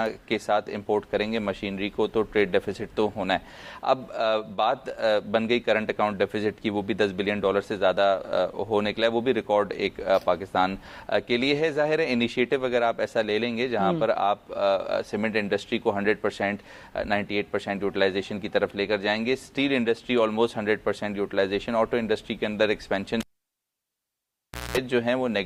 کے ساتھ امپورٹ کریں گے مشینری کو تو ٹریڈ ڈیفیسٹ تو ہونا ہے اب بات بن گئی کرنٹ اکاؤنٹ ڈیفیزٹ کی وہ بھی دس بلین ڈالر سے زیادہ ہو نکلا ہے ہے ہے وہ بھی ریکارڈ ایک پاکستان کے لیے ظاہر اگر آپ ایسا لے لیں گے جہاں پر آپ سیمنٹ انڈسٹری کو hundred percent ninety eight percent utilization کی طرف لے کر جائیں گے steel industry almost hundred percent utilization auto industry کے اندر ایکسپینشن جو ہیں وہ